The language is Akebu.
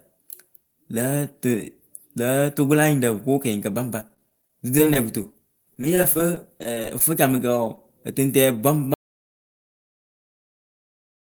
lǝ̌ tɨ lǝ̌ Togo la nyɩŋɖǝ pɨ ko kɨnyɩɩkǝ baŋpa. nɛ kutomMɨŋ yǝh fɨ ɛɛ ǝfɨcamɨkǝ wɔɔ, ǝtɨŋtǝǝ baŋba kɨtɨŋkǝ.